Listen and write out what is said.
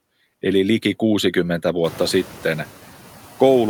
eli liki 60 vuotta sitten,